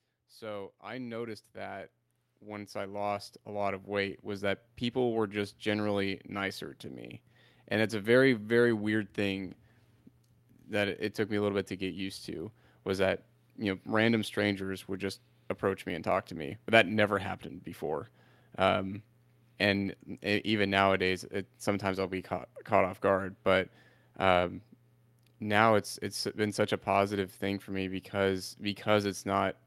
So I noticed that once I lost a lot of weight was that people were just generally nicer to me. And it's a very, very weird thing that it took me a little bit to get used to was that, you know, random strangers would just approach me and talk to me. But that never happened before. Um, and even nowadays, it, sometimes I'll be caught, caught off guard. But um, now it's it's been such a positive thing for me because because it's not